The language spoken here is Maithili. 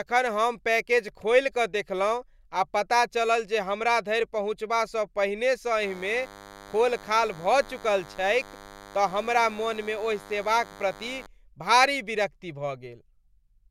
जखन हम पैकेज खोलि कऽ देखलहुँ आ पता चलल जे हमरा धरि पहुँचबासँ पहिनेसँ एहिमे खोलखाल भऽ चुकल छैक तँ हमरा मनमे ओहि सेवाक प्रति भारी विरक्ति भऽ गेल।